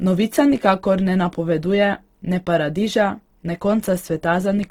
Novica nikakor ne napoveduje ne paradiža ne konca sveta za